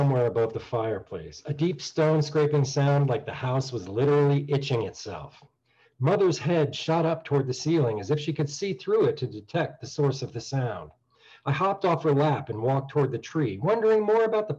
somewhere above the fireplace, a deep stone scraping sound like the house was literally itching itself. Mother's head shot up toward the ceiling as if she could see through it to detect the source of the sound. I hopped off her lap and walked toward the tree, wondering more about the